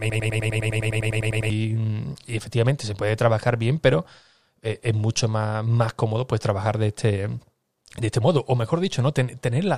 y, efectivamente se puede trabajar bien, pero eh, es mucho más, más cómodo pues trabajar de este, de este modo, o mejor dicho, ¿no? tener